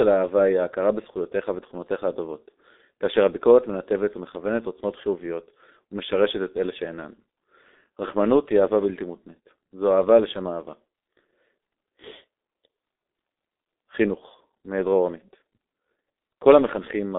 האהבה היא ההכרה בזכויותיך ותכונותיך הטובות, כאשר הביקורת מנתבת ומכוונת עוצמות חיוביות ומשרשת את אלה שאינן. רחמנות היא אהבה בלתי מותנית. זו אהבה לשם אהבה. חינוך, מאת דרור עמית. כל המחנכים